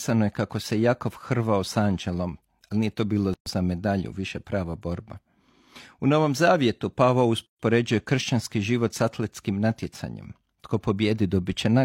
je kako se Jakov hrvao s anđelom, ali nije to bilo za medalju, više prava borba. U Novom Zavjetu Pavao uspoređuje kršćanski život s atletskim natjecanjem. Tko pobjedi dobit će